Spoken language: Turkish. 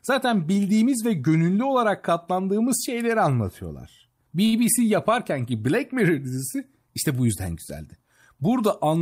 Zaten bildiğimiz ve gönüllü olarak katlandığımız şeyleri anlatıyorlar. BBC yaparken ki Black Mirror dizisi işte bu yüzden güzeldi. Burada